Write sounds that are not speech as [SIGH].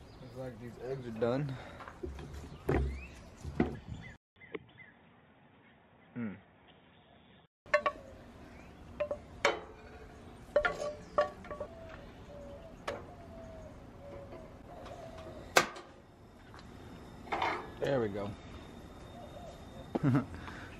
Looks like these eggs are done. There we go. [LAUGHS] Look